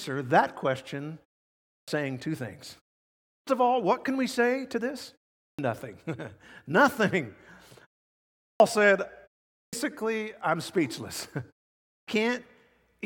that question saying two things. First of all, what can we say to this? Nothing. Nothing. Paul said, basically, I'm speechless. can't